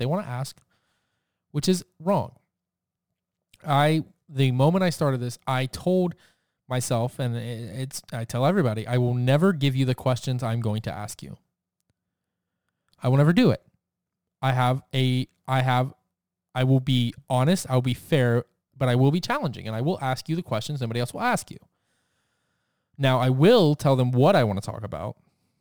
they want to ask, which is wrong. I the moment I started this, I told myself and it's I tell everybody, I will never give you the questions I'm going to ask you. I will never do it. I have a I have I will be honest, I'll be fair, but I will be challenging and I will ask you the questions nobody else will ask you. Now, I will tell them what I want to talk about.